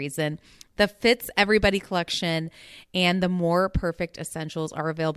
reason. The Fits Everybody collection and the More Perfect Essentials are available